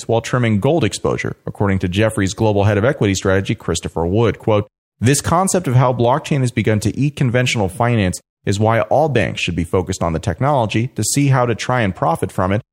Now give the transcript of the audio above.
while trimming gold exposure, according to Jefferies' global head of equity strategy, Christopher Wood. Quote, this concept of how blockchain has begun to eat conventional finance is why all banks should be focused on the technology to see how to try and profit from it